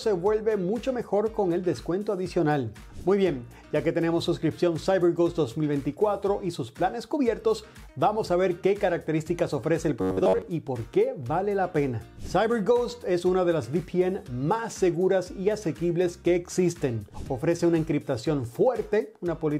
se vuelve mucho mejor con el descuento adicional. Muy bien, ya que tenemos suscripción CyberGhost 2024 y sus planes cubiertos, vamos a ver qué características ofrece el proveedor y por qué vale la pena. CyberGhost es una de las VPN más seguras y asequibles que existen. Ofrece una encriptación fuerte, una